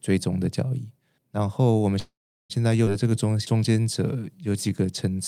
追踪的交易。然后我们现在又得这个中中间者有几个层